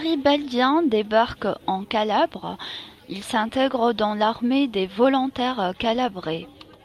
garibaldiens débarquent en Calabre, ils s'intègrent dans l'armée des volontaires calabrais.